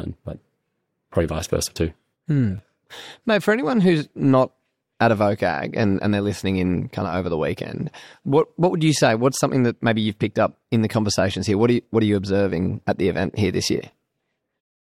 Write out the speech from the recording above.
learn, but probably vice versa too. Hmm. Mate, for anyone who's not at evokeAG and, and they're listening in kind of over the weekend, what what would you say? What's something that maybe you've picked up in the conversations here? What are you, what are you observing at the event here this year?